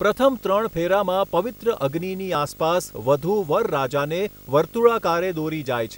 પ્રથમ ત્રણ ફેરામાં પવિત્ર અગ્નિની આસપાસ વધૂ વરરાજાને વર્તુળાકારે દોરી જાય